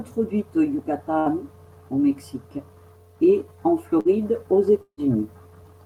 introduite au Yucatán au Mexique et en Floride aux États-Unis.